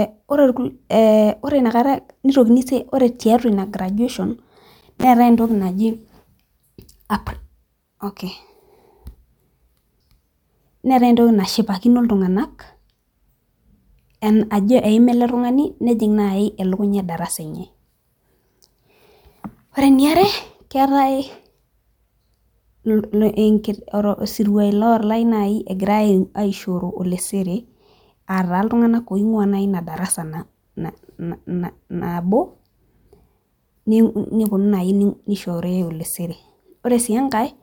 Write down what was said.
ore tiatua ina graduation neetae entoki nashipakino iltung'anak ajo eima eletung'ani nejing' naaji elukunya edarasa enye , ore eniare naa keetae isiruaai lootai naaji egirai aisho olesere, aataa iltung'anak oing'uaa naaji ina darasa enye , ore sii engae